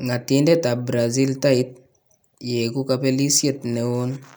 Ng'atindetab Brazil Tite :" yekuu kabelisyeet neon .